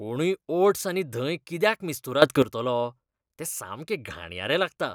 कोणूय ओट्स आनी धंय कित्याक मिस्तुराद करतलो? तें सामकें घाणयारें लागता !